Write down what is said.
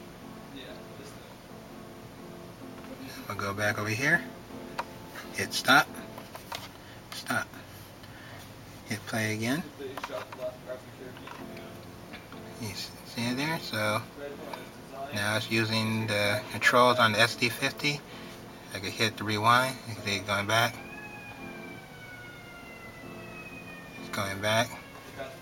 I'll go back over here. Hit stop. Stop. Hit play again. You in there so now it's using the controls on the SD50 I could hit the rewind you can see it going back it's going back